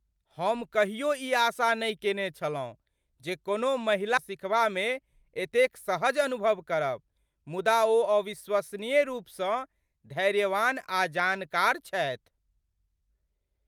हम कहियो ई आशा नहि केने छलहुँ जे कोनो महिला सिखबामे एतेक सहज अनुभव करब, मुदा ओ अविश्वसनीय रूपसँ धैर्यवान आ जानकार छथि।